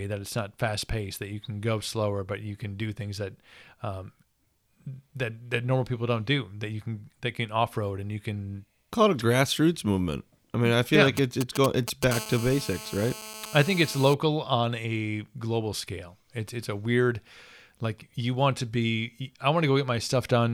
that it's not fast paced, that you can go slower, but you can do things that um, that that normal people don't do. That you can that can off road and you can call it a grassroots movement. I mean, I feel yeah. like it's it's going it's back to basics, right? I think it's local on a global scale. It's it's a weird, like you want to be. I want to go get my stuff done